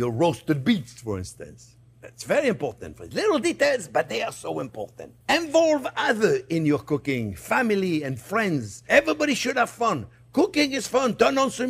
your roasted beets, for instance. It's very important. Little details, but they are so important. Involve other in your cooking, family and friends. Everybody should have fun. Cooking is fun. Turn on some